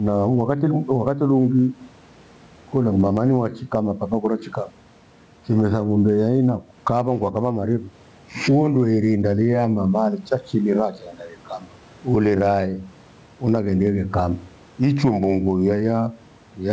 Na wakati ung- wakati lungi kuwe ni mama niwachika mapapa kurechikaa kimetha ng'ombe yaina kwava nikwathava maripha uondue irinda liya ya mama lichachiraa thana ikama ulirae unaghende kama ichwe mbungo iyeya ya